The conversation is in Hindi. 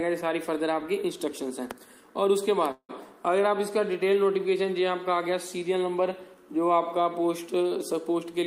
गया ये सारी फर्दर आपकी इंस्ट्रक्शंस हैं और उसके बाद अगर आप इसका डिटेल नोटिफिकेशन जो आपका आ गया सीरियल नंबर जो आपका पोस्ट पोस्ट के